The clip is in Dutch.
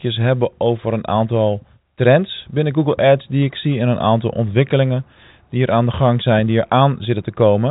hebben over een aantal trends binnen Google Ads die ik zie en een aantal ontwikkelingen die er aan de gang zijn, die er aan zitten te komen.